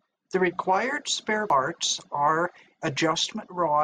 The required spare parts are: adjustment rod,